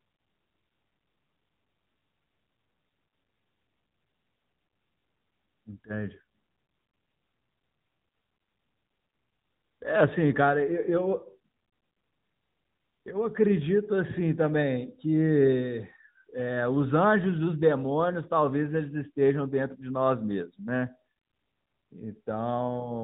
Entende? É assim, cara, eu, eu, eu acredito assim também que é, os anjos e os demônios talvez eles estejam dentro de nós mesmos, né? Então,